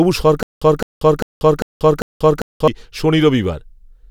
তবু সরকারি শনি রবিবার